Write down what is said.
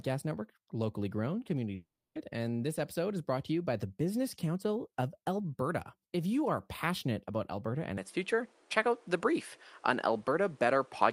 Podcast Network, locally grown, community and this episode is brought to you by the Business Council of Alberta. If you are passionate about Alberta and its future, check out The Brief, an Alberta Better podcast